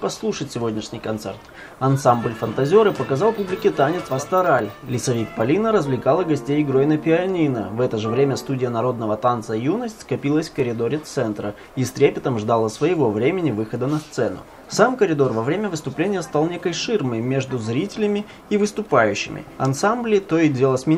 послушать сегодняшний концерт. Ансамбль «Фантазеры» показал публике танец «Пастораль». Лисовик Полина развлекала гостей игрой на пианино. В это же время студия народного танца «Юность» скопилась в коридоре центра и с трепетом ждала своего времени выхода на сцену. Сам коридор во время выступления стал некой ширмой между зрителями и выступающими. Ансамбли то и дело